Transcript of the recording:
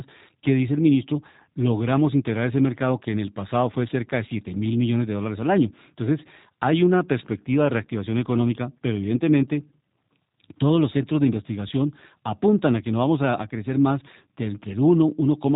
que, dice el ministro, logramos integrar ese mercado que en el pasado fue cerca de 7 mil millones de dólares al año. Entonces, hay una perspectiva de reactivación económica, pero evidentemente todos los centros de investigación apuntan a que no vamos a, crecer más del 1,